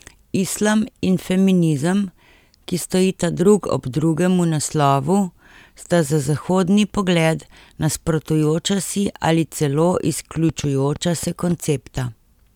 Islam in feminizem, ki stojita drug ob drugem v naslovu, sta za zahodni pogled nasprotujoča si ali celo izključujoča se koncepta.